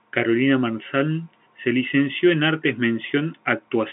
Carolina Marzán se licenció en Artes mención actuación